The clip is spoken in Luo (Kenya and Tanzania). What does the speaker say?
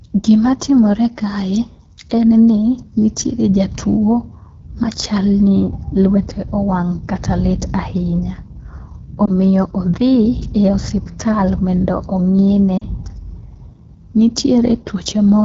Gimatimore kae en ni nitiere jatuo machalni lwete owang' kata lit ahinya, omiyo odhi i osiptal mondo ong'ine. Nitiere tuoche